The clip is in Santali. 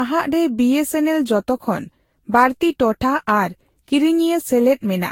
ᱱᱟᱦᱟᱜ ᱨᱮ ᱵᱤᱹᱮᱥᱹᱮᱱᱹᱮᱞ ᱡᱚᱛᱚᱠᱷᱚᱱ ᱵᱟᱲᱛᱤ ᱴᱚᱴᱷᱟ ᱟᱨ ᱠᱤᱨᱤᱧᱤᱭᱟᱹ ᱥᱮᱞᱮᱫ ᱢᱮᱱᱟᱜ